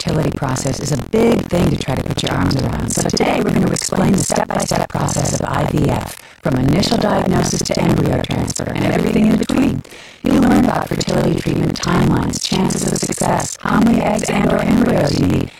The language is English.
fertility process is a big thing to try to put your arms around. So today we're going to explain the step by step process of IVF, from initial diagnosis to embryo transfer and everything in between. You'll learn about fertility treatment timelines, chances of success, how many eggs and or embryos you need,